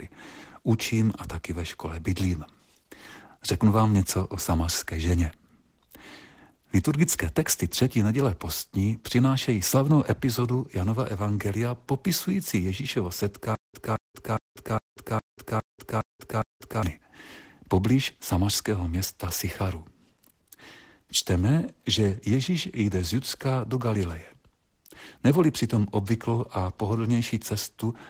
učím a taky ve škole bydlím. Řeknu vám něco o samařské ženě. Liturgické texty třetí neděle postní přinášejí slavnou epizodu Janova Evangelia popisující Ježíšovo setkání studny, poblíž samařského města Sicharu. Čteme, že Ježíš jde z Judska do Galileje. Nevolí přitom obvyklou a pohodlnější cestu